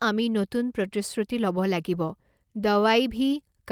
আমি নতুন প্ৰতিশ্ৰুতি ল'ব লাগিব দৱাই ভী,